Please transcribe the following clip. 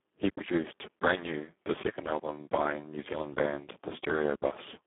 He produced, 'Brand New', the second album by New Zealand band The Stereo Bus.